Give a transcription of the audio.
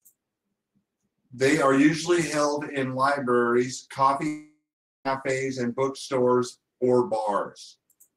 They are usually held in libraries, coffee cafes, and book stores or bars.